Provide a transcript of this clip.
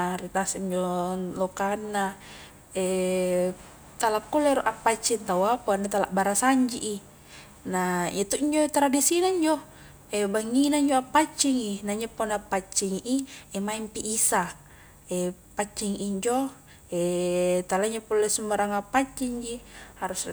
mi njo lokanna, tala kulle ro appacci taua punna tala barasanji i, nah iya to njo tradisina njo, bangina njo appaccingi, nah iya njo punna appaccingi i e maingpi isa, paccingi injo talia injo pole sembarangan paccing ji harus